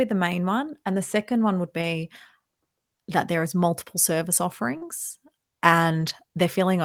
the main one. And the second one would be that there is multiple service offerings and they're feeling